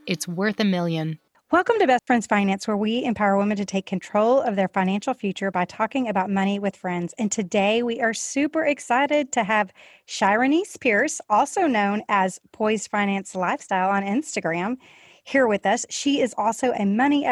it's worth a million. Welcome to Best Friends Finance, where we empower women to take control of their financial future by talking about money with friends. And today we are super excited to have Shiranese Pierce, also known as Poised Finance Lifestyle on Instagram, here with us. She is also a money